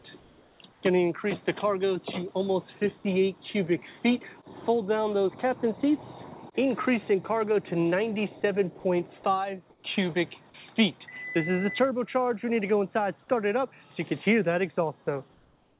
It's gonna increase the cargo to almost 58 cubic feet. Fold down those captain seats, increasing cargo to 97.5 cubic feet. This is the turbocharge. We need to go inside, start it up so you can hear that exhaust though.